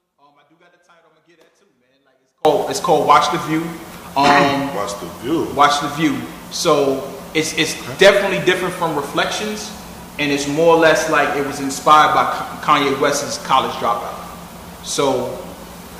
called it's called Watch the View. Um, watch the view. Watch the view. So it's, it's definitely different from Reflections, and it's more or less like it was inspired by Kanye West's College Dropout. So,